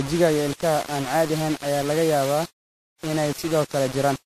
Wajiga iyo ilkaha aan caadi ahayn ayaa laga yaabaa inay sidoo kale jiraan.